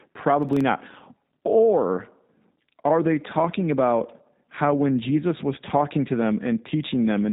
Probably not. Or are they talking about how when Jesus was talking to them and teaching them and